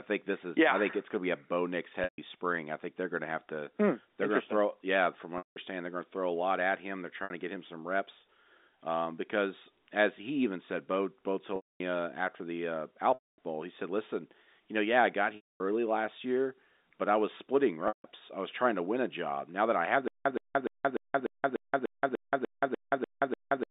think this is. Yeah. I think it's going to be a Bo Nix heavy spring. I think they're going to have to. Mm, they're going to throw. Yeah, from what understand, they're going to throw a lot at him. They're trying to get him some reps um, because as he even said, Bo Bo told me uh, after the uh, Bowl, he said, "Listen, you know, yeah, I got early last year, but I was splitting reps. I was trying to win a job. Now that I have the